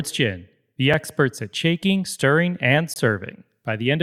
Gin, the experts at shaking, stirring, and serving. By the end